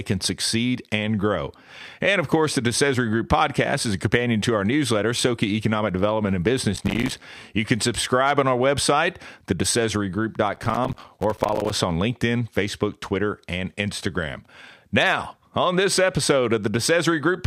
can succeed and grow. And of course, the DeCesare Group podcast is a companion to our newsletter, SoKY Economic Development and Business News. You can subscribe on our website, thedecesaregroup.com, or follow us on LinkedIn, Facebook, Twitter, and Instagram. Now, on this episode of the DeCesare Group